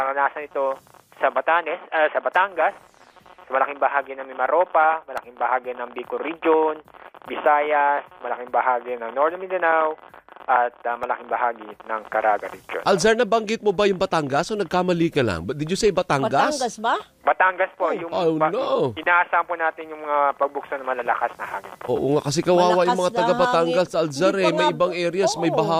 ito sa Batanes, uh, sa Batangas, sa malaking bahagi ng Mimaropa, malaking bahagi ng Bicol Region, Visayas, malaking bahagi ng Northern Mindanao, at uh, malaking bahagi ng Caraga region. Alzar, nabanggit mo ba yung Batangas o nagkamali ka lang? Did you say Batangas? Batangas ba? Batangas po. Oh, yung, oh ba- no. Inaasahan po natin yung mga uh, pagbuksa ng malalakas na hangin po. Oo nga, kasi kawawa Malakas yung mga taga-Batangas, Alzar eh. May ibang areas, oh, may baha